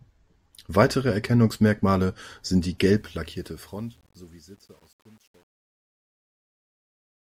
Weitere Erkennungsmerkmale sind die gelb lackierte Front sowie Sitze aus Kunststoff statt aus Holz.